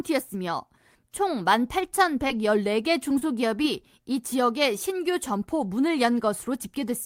카운티였으며 총 18,114개 중소기업이 이 지역에 신규 점포 문을 연 것으로 집계됐습니다.